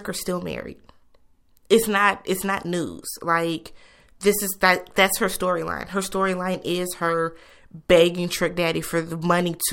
are still married. It's not it's not news. Like this is that that's her storyline. Her storyline is her begging Trick Daddy for the money to